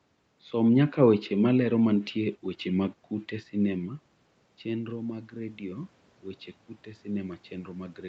som nyaka weche malero mantie weche mag tuke sinema chenro mag redio weche tuke sinema chenro mag